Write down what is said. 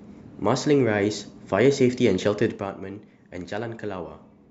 Marsiling Rise Fire Safety and Shelter department and Jalan Kelawar